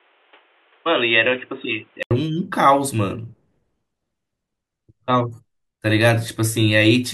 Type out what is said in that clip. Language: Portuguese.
Mano, e era, tipo assim, era um um caos, mano. Caos. Tá ligado? Tipo assim, aí